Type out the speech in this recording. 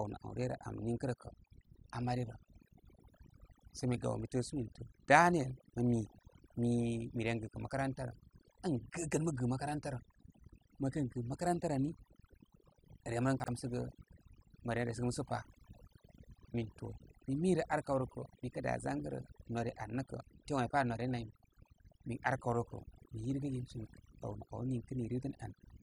ɓawnə aw ryə abarm niŋkə' rə kə', aa mari rə. Sə mi gaw mi tə'ə' sū min to daniel, mə mi mi, mi ren gɨkə makaranta ra. ən gəgə mə gɨ makaranta rə- mə kən gɨ makaranta rə ni rem ren kamsəgə məren, resəgə musə pa. Min to mi mi rə, ar kaw rə mi kə' da gangə rə nore abarnn nə' kə' tew ai pa' rə nore an i naymi. Min ar kawrə kə mi yirgəyin səmi ɓawnə abarw nə niŋkə ni riwdənə abarn.